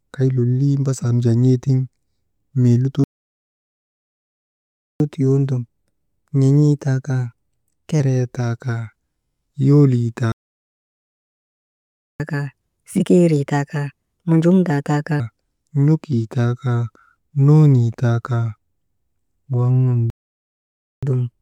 kay lolii mbasaanu jaa n̰eetiŋ mii lutoo tuyoonu dum n̰en̰ii taa kaa keree taa kaa, yolii taa kaa, sikirii taa kaa, munjumdaa taa kaa n̰okii taa kaa, noni taa kaa waŋ nun dum